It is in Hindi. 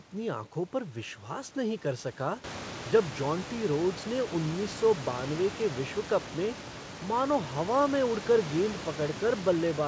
अपनी आँखों पर विश्वास नहीं कर सका जब जोंटी रोड्स ने उन्नीस सौ बानवे के विश्व कप में मानो हवा में उड़ कर गेंद पकड़ कर बल्लेबाज